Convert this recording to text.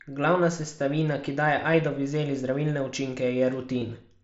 Glavna sestavina, ki daje ajdovi zeli zdravilne učinke, je rutin.